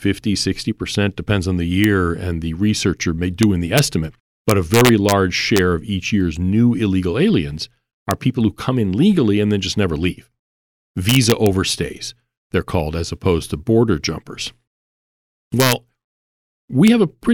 50, 60%, depends on the year and the researcher may do in the estimate, but a very large share of each year's new illegal aliens are people who come in legally and then just never leave. Visa overstays, they're called, as opposed to border jumpers. Well, we have a pretty